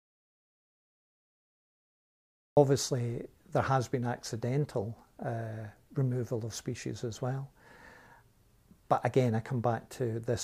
obviously, there has been accidental uh, removal of species as well. But again, I come back to this